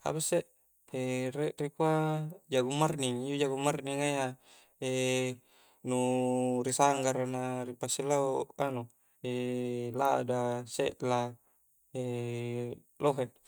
apa isse' e' re' dikua' jagung marning, injo' jagung marninga ya l, e' nu' risanggara' na pasi' bau' anu' e' lada, se'la, e' lohe'